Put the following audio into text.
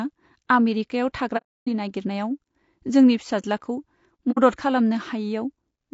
आमेरिकायाव थाग्रा नागिरनायाव जोंनि फिसाज्लाखौ मदद खालामनो हायैआव